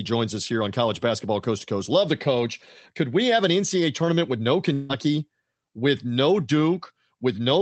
joins us here on College Basketball Coast to Coast? Love the coach. Could we have an NCAA tournament with no Kentucky, with no Duke, with no